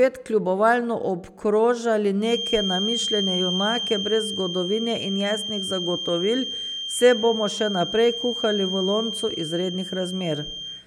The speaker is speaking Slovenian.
spet kljubovalno obkrožali neke namišljene junake brez zgodovine in jasnih zagotovil, se bomo še naprej kuhali v loncu izrednih razmer.